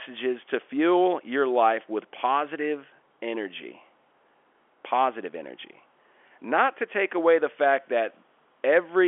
messages to fuel your life with positive energy. Positive energy. Not to take away the fact that